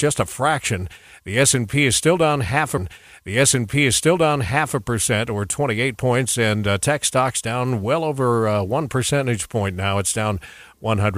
just a fraction. The S&P is still down half a percent, or 28 points, and uh, tech stocks down well over uh, one percentage point now. It's down